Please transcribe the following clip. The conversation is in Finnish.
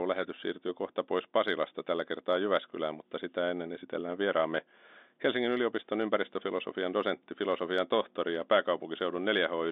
lähetys siirtyy kohta pois Pasilasta, tällä kertaa Jyväskylään, mutta sitä ennen esitellään vieraamme Helsingin yliopiston ympäristöfilosofian dosentti, filosofian tohtori ja pääkaupunkiseudun 4H-yhdistysten